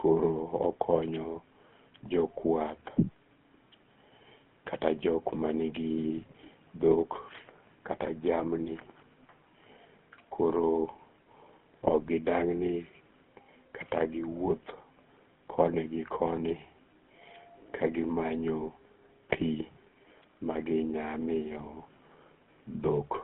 koro okonyo jokwath kata jok manigi thok kata jamni koro ok gi dang'ni kata giwuoth koni gi koni kagi manyo pi maginyalo pi maginyalo miyo thok